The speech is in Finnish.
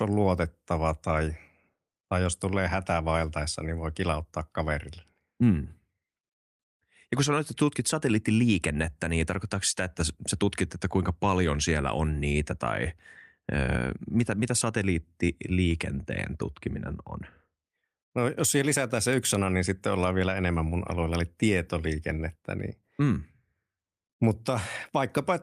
on luotettava tai, tai jos tulee hätää vaeltaessa, niin voi kilauttaa kaverille. Mm. Ja kun sanoit, että tutkit satelliittiliikennettä, niin tarkoittaako sitä, että sä tutkit, että kuinka paljon siellä on niitä tai ö, mitä, mitä satelliittiliikenteen tutkiminen on? No jos siihen lisätään se yksi sana, niin sitten ollaan vielä enemmän mun alueella, eli tietoliikennettä. Niin mm. Mutta vaikkapa,